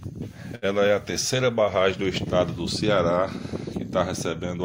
Ela é a terceira barragem do estado do Ceará que está recebendo